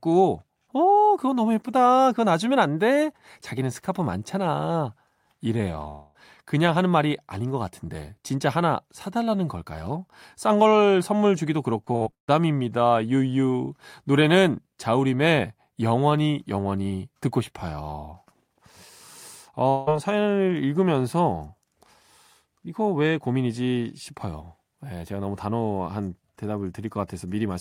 자꾸 어, 그거 너무 예쁘다. 그거 놔주면 안 돼. 자기는 스카프 많잖아. 이래요. 그냥 하는 말이 아닌 것 같은데 진짜 하나 사달라는 걸까요? 싼 걸 선물 주기도 그렇고 부담입니다. 유유 노래는 자우림의 영원히 영원히 듣고 싶어요. 어, 사연을 읽으면서 이거 왜 고민이지 싶어요. 예, 제가 너무 단호한 대답을 드릴 것 같아서 미리